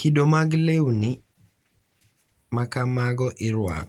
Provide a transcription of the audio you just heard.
Kido mag lewni ma kamago irwako,